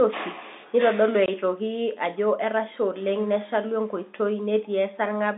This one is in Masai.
oiroshi , nitodolu aitoki etasha oleng , neshalu enkoitoi ,netii esarngab